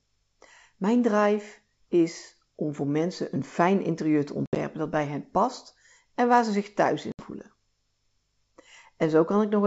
Mijn drive is om voor mensen een fijn interieur te ontwerpen dat bij hen past en waar ze zich thuis in voelen. En zo kan ik nog